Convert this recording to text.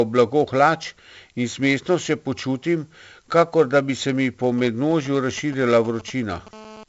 ob blago hlač in smešno se počutim, kakor da bi se mi po mednožju razširila vročina.